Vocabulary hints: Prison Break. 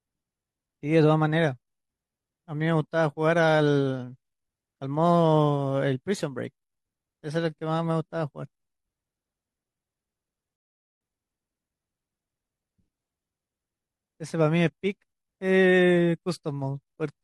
Y de todas maneras, a mí me gustaba jugar al, al modo, el Prison Break. Ese era el que más me gustaba jugar. Ese para mí es peak eh, custom mode,